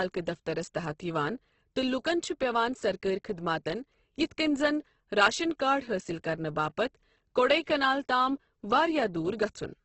تالڮہٕ دفترَس تحت یِوان، تہٕ لوٗکَن چھُ پٮ۪وان سرکٲری خٔدماتن یِتھ کٔنۍ زن راشن کارڈ حٲصل کرنہٕ باپتھ کوڈایہ کنالَ تام واریٛاہ دوٗر گژھُن۔